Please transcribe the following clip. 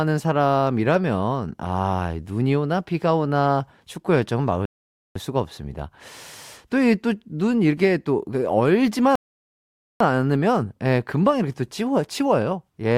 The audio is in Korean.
사람이라면, 아, 눈이 오나 비가 오나 축구 열정은 막을 수가 없습니다. 또, 이, 또, 눈 이렇게 또, 얼지만 않으면, 예, 금방 이렇게 또 치워, 치워요.